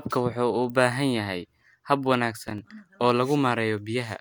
waxa uu u baahan yahay hab wanaagsan oo lagu maareeyo biyaha.